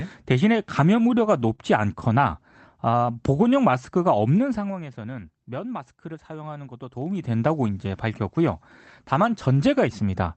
대신에 감염 우려가 높지 않거나 아, 보건용 마스크가 없는 상황에서는 면 마스크를 사용하는 것도 도움이 된다고 이제 밝혔고요. 다만 전제가 있습니다.